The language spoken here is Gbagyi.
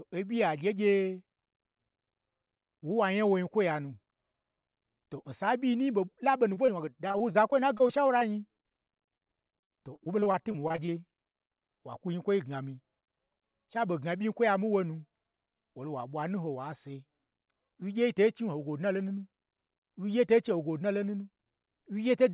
oɓya gye n gye n wa nyawo nyikwo yanu, to n sai n ɓyinu ɓo la ɓe nubwo, wange tun da ow zakwi nu na gu wo shaura nyi, to wo ɓolo watwu mwui wa gye, wa kwu nyikwoi gna mii che aɓo gna ɓyin kwoi amii n wonu, wal wa ɓwa nu ho wase, wyi gyei to chi, awo ge wo dnalo n nunu, wyigye to chi, awoge wo dnalo nnunu, wyigyei to